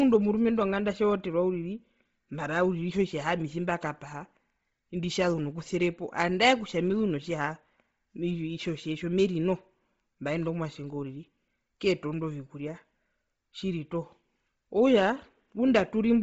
omurumendu wonganda tjeoterwa uriri mara uriri itjo tjiyaha ami tjimbakapaha indi tjazu nokuserapo nandae kutja mezu notjiyaha itjo tje tjo meri noho mbaenda omwatje ngo uriri keetondo vikuria okutja ngunda turimbo